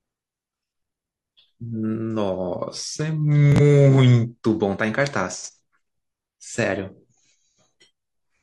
Nossa, é muito bom, tá em cartaz. Sério,